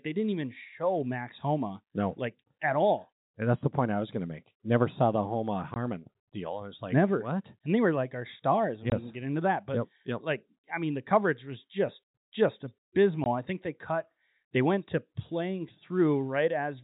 they didn't even show Max Homa. No, like at all. And that's the point I was going to make. Never saw the Homa Harman deal. And it's like never what? And they were like our stars. We yes. not get into that, but yep. Yep. like I mean, the coverage was just just abysmal. I think they cut. They went to playing through right as